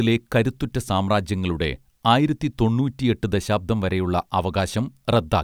കരുത്തുറ്റ സാമ്രാജ്യങ്ങളുടെ ആയിരത്തിതൊണ്ണൂറ്റിയെട്ട് ദശാബ്ദം വരെയുള്ള അവകാശം റദ്ദാക്കി